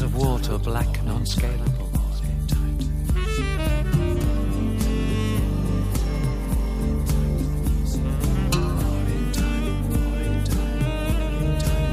of water black and unscalable.